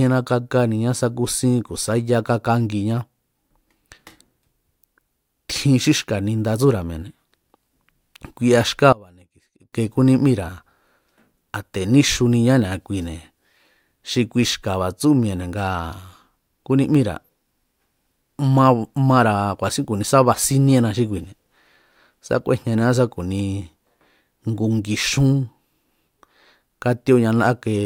kákániñá sá kúsín ku̱ sá yá kákángiñá, tjin xí xka̱ ninda tsúra̱ mi̱e̱ne̱ kuia xkáa̱ba̱ne̱ ke kúnímíra̱ a̱ te̱ níxuniñá ni̱a kuine̱ xi kui xka̱ba̱ tsú mi̱e̱ne̱ ngaa̱ kúní míra̱ mara̱ ku̱a̱sín ku̱nisá basíníena xí kuine̱ sá kúéjñaniá sa ku̱ni xi ngu ngixún kátíóña áke